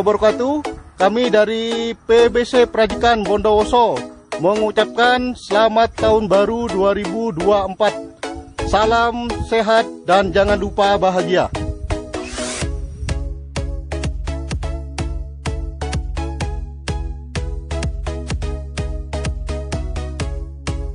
wabarakatuh Kami dari PBC Perajikan Bondowoso Mengucapkan selamat tahun baru 2024 Salam sehat dan jangan lupa bahagia